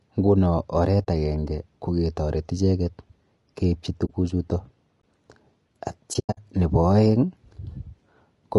nguno oret akenge ko ketoret icheket keipchi tukuchuto atya nepo oeng